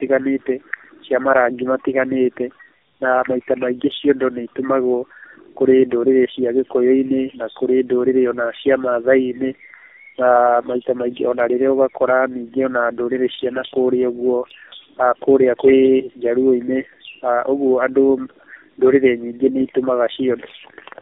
itiganĩte, cia marangi matiganĩte. Na maita maingĩ ciondo nĩ citumagwo kũrĩ ndũrĩrĩ cia gĩkũyũ-inĩ na kũri ndũrĩrĩ ona cia maathai-inĩ. Na maita maingĩ onarĩrĩa ũgakora ningĩ ona ndũrĩrĩ cia nakũrĩa ũguo kũrĩa kwĩ njaruo-inĩ. Ũguo ndũrĩrĩ nyingĩ nĩ itumaga ciondo.